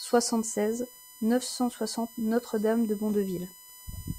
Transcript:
soixante-seize, neuf cent soixante Notre-Dame-de-Bondeville